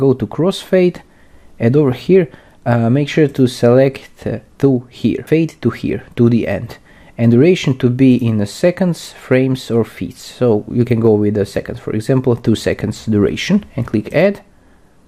go to crossfade and over here uh, make sure to select uh, to here, fade to here, to the end and duration to be in seconds, frames or feet. So you can go with the seconds, for example, 2 seconds duration and click add